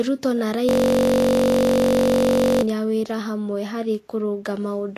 Ruto na Raila wĩra hamwe harĩ kũrũnga maũndũ